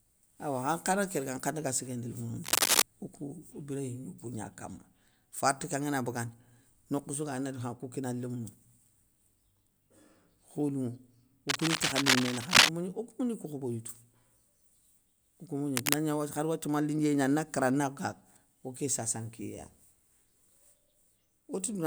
awa ankha do kén ndaga ankha daga siguindi lémounou nda, okou o biréyou ni kougna kama. Farta ké angana bagandi nokhoussou ga yéy anati khan kou kina an lémounouŋa, kholinŋou okou ni takhandini mé nakha gna, omagni okou mégni kou khobéyou tou, okou mégni tou. Nagna wathia, khar wathia malindiéyégna ana kara ana gaga, oké sasa nkiyé yani, oti mé